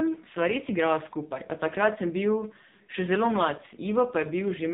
sva res igrala skupaj, a takrat sem bil še zelo mlad, Ivo pa je bil že